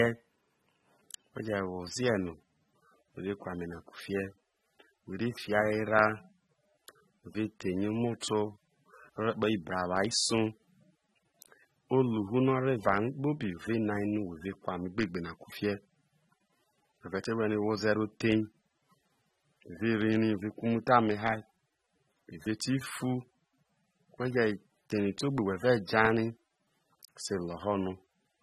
whe̠ je wozie no whe re ku ame na kufie whe e fia ho erae whe ve theirie omoto oro ekpao ibwaha isobi oluho no̠ o̠ro̠ eva rai kpobro ve nai no whe ve̠ ko ame gbegbe na kufie wheve te wurie wozairo the whe ve ku umutho ame hoai i ve tifu whe je thei rau ogbe jo whe ve̠ jai rie so̠ elo̠ho̠ no